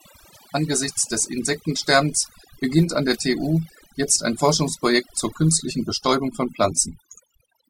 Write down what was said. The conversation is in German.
Angesichts des Insektensterbens beginnt an der TU jetzt ein Forschungsprojekt zur künstlichen Bestäubung von Pflanzen.